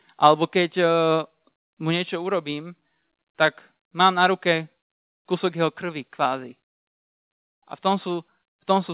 alebo keď eh, mu niečo urobím, tak mám na ruke kúsok jeho krvi, kvázi. A v tom sú, v tom sú